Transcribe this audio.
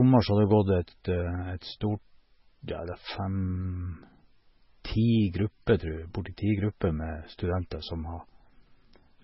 sommer så har det gått et et stort, ja, det er fem ti grupper, tror jeg, borte i ti grupper med studenter som har